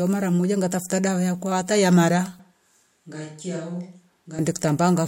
ho mara ngatafuta dawa yakwa hata ya mara ngachia ho ngande kitamba